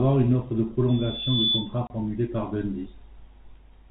une offre de prolongation de contrat formulée par Dundee.